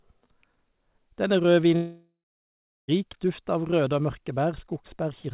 Denne rødvinen rik duft av røde og mørke bær, skogsbær,